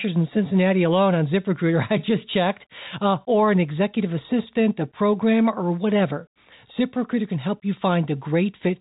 in Cincinnati alone on ZipRecruiter. I just checked, uh, or an executive assistant, a programmer, or whatever. ZipRecruiter can help you find the great fit